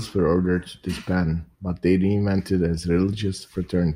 were ordered to disband but they reinvented as religious fraternities.